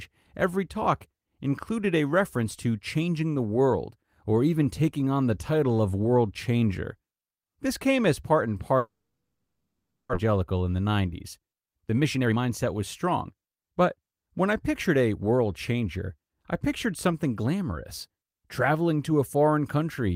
every talk included a reference to changing the world, or even taking on the title of world changer. This came as part and parcel evangelical in the 90s. The missionary mindset was strong. But when I pictured a world changer, I pictured something glamorous traveling to a foreign country,